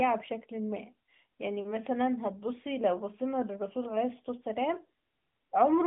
بشكل ما يعني مثلا هتبصي لو بصينا للرسول عليه الصلاه والسلام عمره